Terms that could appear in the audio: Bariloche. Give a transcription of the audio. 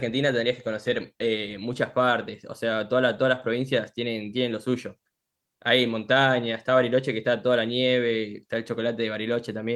Argentina tendrías que conocer eh, muchas partes. O sea, toda la- todas las provincias tienen, tienen lo suyo. Hay montañas, está Bariloche que está toda la nieve, está el chocolate de Bariloche